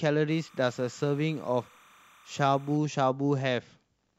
calories does a serving of Shabu Shabu have